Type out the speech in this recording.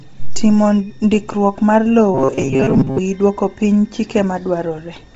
Timo ndikruok mar lowo e yor mbui dwoko piny chike madwarore.